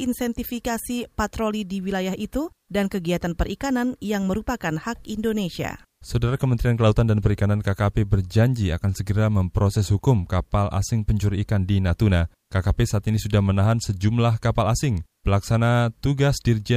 insentifikasi patroli di wilayah itu dan kegiatan perikanan yang merupakan hak Indonesia. Saudara Kementerian Kelautan dan Perikanan KKP berjanji akan segera memproses hukum kapal asing pencuri ikan di Natuna. KKP saat ini sudah menahan sejumlah kapal asing. Pelaksana tugas Dirjen